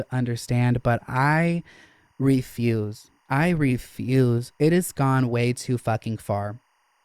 understand, but I refuse. I refuse. It has gone way too fucking far.